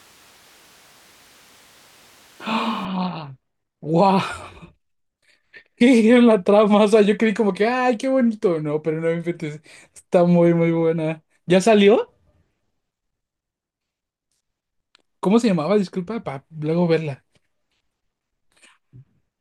¡Ah! ¡Guau! ¿Qué era la trama? O sea, yo creí como que, ay, qué bonito. No, pero no me inventes. Está muy, muy buena. ¿Ya salió? ¿Cómo se llamaba? Disculpa, para luego verla.